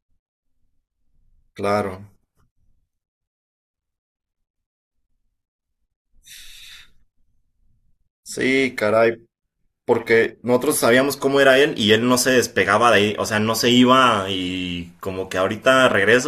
claro, sí, caray, porque nosotros sabíamos cómo era él y él no se despegaba de ahí, o sea, no se iba y como que ahorita regreso